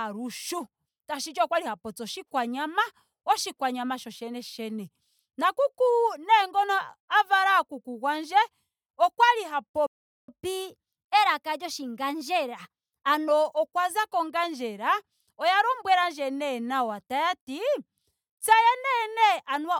ohalushu. tashiti okwali ha popi oshikwanyama. Oshikwanyama shoshene shene. Na kuku nee ngu a vala kuku gwandje okwali ha popi elaka lyoshingandjera. Ano okwa za kongandjera. Oya lombwelandje nee nawa tati tse yeneyene